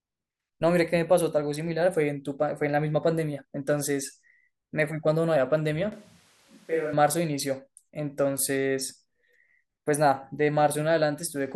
No, mira que me pasó algo similar, fue en, tu, pa- fue en la misma pandemia. Entonces, me fui cuando no había pandemia, pero en marzo inició. Entonces... pues nada, de marzo en adelante estuve